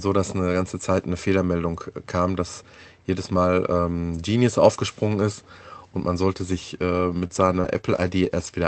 so, dass eine ganze Zeit eine Fehlermeldung kam, dass jedes Mal ähm, Genius aufgesprungen ist und man sollte sich äh, mit seiner Apple-ID erst wieder